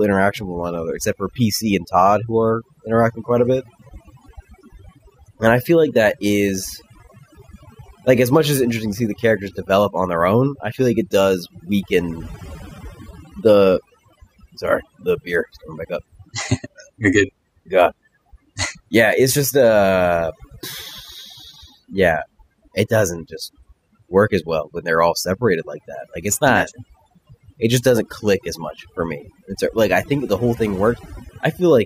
interaction with one another except for PC and Todd who are interacting quite a bit. And I feel like that is like as much as interesting to see the characters develop on their own, I feel like it does weaken the sorry, the beer is coming back up. You're good. God. Yeah, it's just uh yeah, it doesn't just work as well when they're all separated like that. Like it's not, it just doesn't click as much for me. It's like I think the whole thing works. I feel like